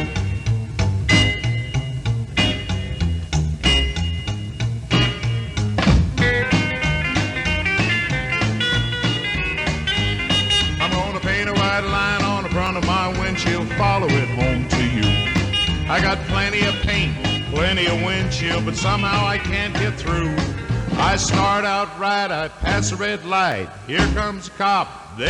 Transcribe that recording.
red light. Here comes a cop,